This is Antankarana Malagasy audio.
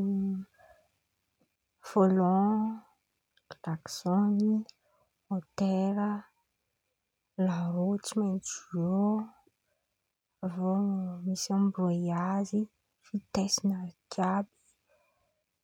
ny vôlan, klakisiôny, môtera, laroa tsy maintsy eo, avy eo misy ambroiazy, vitesy àby àby,